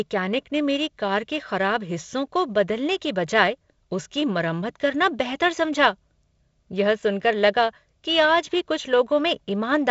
Mechanic ने मेरी car के खराब हिस्सों को बदलने के बजाय उसकी मरम्मत करना बेहतर समझा। यह सुनकर लगा कि आज भी कुछ लोगों में ईमानदारी